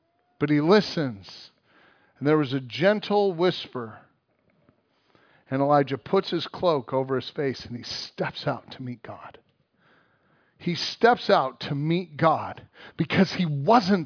But he listens and there was a gentle whisper. And Elijah puts his cloak over his face and he steps out to meet God. He steps out to meet God because he wasn't